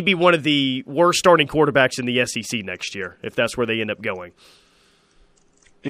be one of the worst starting quarterbacks in the SEC next year if that's where they end up going. It